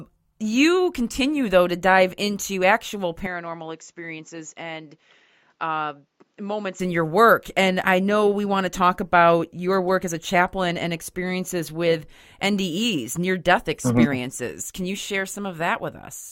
you continue though to dive into actual paranormal experiences and uh, moments in your work, and I know we want to talk about your work as a chaplain and experiences with NDEs, near death mm-hmm. experiences. Mm-hmm. Can you share some of that with us?